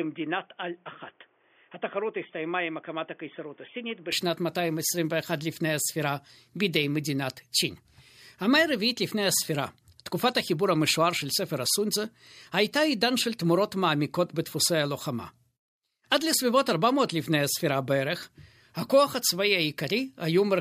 למדינת על אחת. התחרות הסתיימה עם הקמת הקיסרות הסינית בשנת 221 לפני הספירה בידי מדינת צ'ין. המאה הרביעית לפני הספירה, תקופת החיבור המשוער של ספר הסונזה, הייתה עידן של תמורות מעמיקות בדפוסי הלוחמה. עד לסביבות 400 לפני הספירה בערך, הכוח הצבאי העיקרי היו